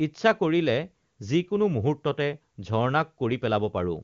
ইচ্ছা কৰিলে যিকোনো মুহূৰ্ততে ঝৰ্ণাক কৰি পেলাব পাৰোঁ